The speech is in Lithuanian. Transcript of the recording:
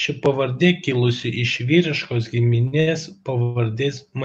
Ši pavardė kilusi iš vyriškos giminės pavardės